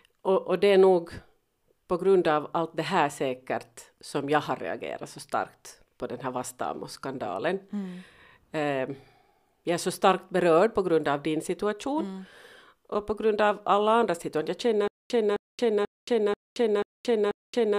och, och det är nog på grund av allt det här säkert som jag har reagerat så starkt på den här Vastamo-skandalen. Mm. Eh, jag är så starkt berörd på grund av din situation mm. och på grund av alla andra situationer. Jag känner